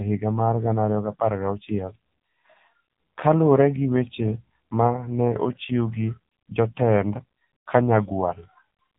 higa mar 2016, ka luwore gi weche ma ne ochiw gi jotend Kanyagwal.